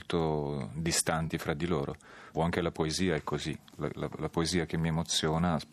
molto distanti fra di loro. O anche la poesia è così, la, la, la poesia che mi emoziona